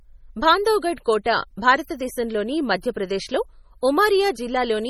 బాంధవ్గఢ్ కోట భారతదేశంలోని మధ్యప్రదేశ్లో ఉమారియా జిల్లాలోని